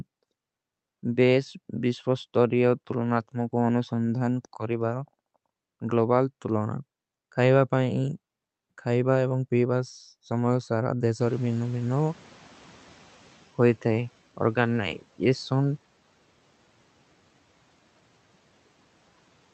ବେଶ ଵିଶ୍ଵସ୍ଥୋରିଯୋ। ତୁଲଣାତ୍ମୋ କୋ ଅନୁସଂଧାନ କରିଵାର ଗଲୋବାଲ ତୁଲଣାଗ ଖାଈବା। ପାଇଂଗ ଖାଈବା ଏବଂଗ ପୀଵାସ ସମଯୋ ସାରା। ଦେଶାରୀ ବୀନୋ ବୀନୋ ହୋଈ ଥାଈ ଅର୍ଗାନ ନାଈ।